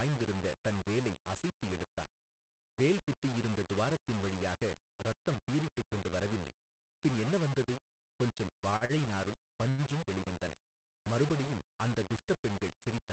பாய்ந்திருந்த தன் வேலை அசைத்து எடுத்தான் வேல் குத்தியிருந்த துவாரத்தின் வழியாக இரத்தம் பீறிட்டுக் கொண்டு வரவில்லை பின் என்ன வந்தது கொஞ்சம் வாழைநாரும் பஞ்சும் வெளிவந்தன மறுபடியும் அந்தத் துஷ்டப் பெண்கள்